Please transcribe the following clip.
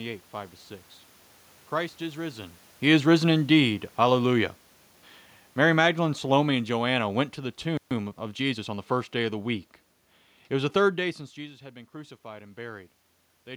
28, 5 6. Christ is risen. He is risen indeed. Alleluia. Mary Magdalene, Salome, and Joanna went to the tomb of Jesus on the first day of the week. It was the third day since Jesus had been crucified and buried. They had